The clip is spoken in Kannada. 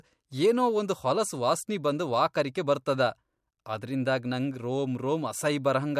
ಏನೊ ಒಂದ್ ಹೊಲಸ್ ವಾಸ್ನಿ ಬಂದ ವಾಕರಕಿ ಬರ್ತದ, ಅದ್ರಿಂದಾಗ್ ನಂಗ್ ರೋಮ್ ರೋಮ್ ಅಸೈ ಬರಹಂಗಾಗ್ಯಾದ.